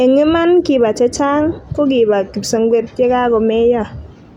eng' iman kiba che chang' ko kiba kipsengwet ya kakumeyo